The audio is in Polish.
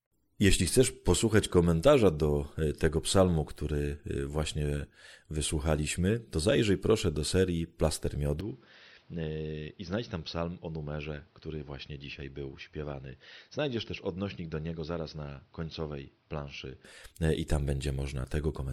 Jeśli chcesz posłuchać komentarza do e, tego psalmu, który e, właśnie wysłuchaliśmy, to zajrzyj proszę do serii Plaster Miodu e, i znajdź tam psalm o numerze, który właśnie dzisiaj był śpiewany. Znajdziesz też odnośnik do niego zaraz na końcowej planszy i tam będzie można tego